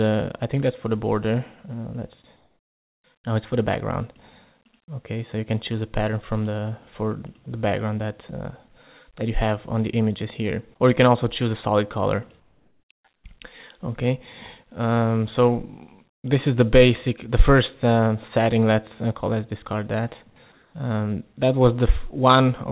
the i think that's for the border let's no it's for the background okay so you can choose a pattern from the for the background that that you have on the images here or you can also choose a solid color Okay, um, so this is the basic, the first uh, setting, let's uh, call, let's discard that. Um, that was the one of